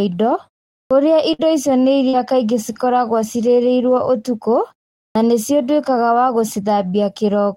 indo, kũrĩa indo icio nĩ iria kaingĩ cikoragwo cirĩrĩirwo ũtukũ, na nĩcio nduĩkaga wa gũcithambia kĩroko,